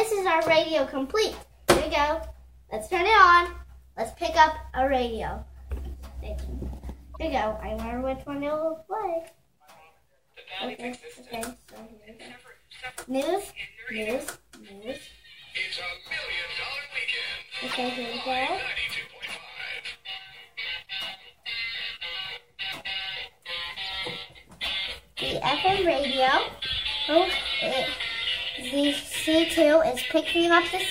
this is our radio complete. Here we go. Let's turn it on. Let's pick up a radio. Thank you. Here we go. I wonder which one it will play. Okay, okay, so here we go. News, news, news. It's a million dollar weekend. Okay, here we go. FM radio. Oh, it, the C2 is picking up the